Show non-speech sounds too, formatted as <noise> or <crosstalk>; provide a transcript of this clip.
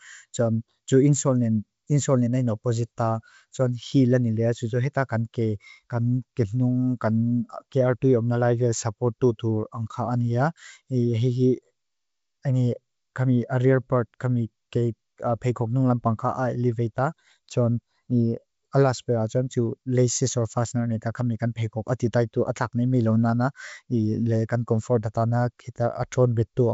Tsun tu insolone, insolone na inoposita. Tsun hilone lea tsu tu. Heta kan ke, kan ke nun, kan ke ardui om nalaiwe sapotu tu angkha ania. Ni hihi, ani kami, <hesitation> a rear part kami ke pekok nun lampang ka aileveita. Tsun ni alaspewa tun tsu laces or fastener ni ta kami kan pekok ati tai tu ataknei milo nana. Ni lea kan konforta tana. Heta atun betu